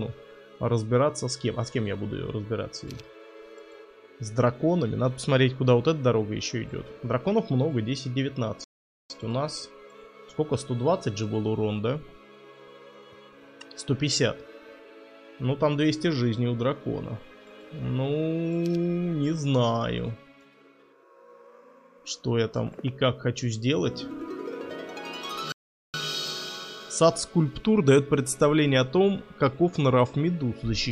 разбираться с кем. А с кем я буду разбираться? С драконами. Надо посмотреть, куда вот эта дорога еще идет. Драконов много, 10-19. У нас сколько? 120 же был урон, да? 150. Ну, там 200 жизней у дракона. Ну, не знаю что я там и как хочу сделать. Сад скульптур дает представление о том, каков нрав медуз,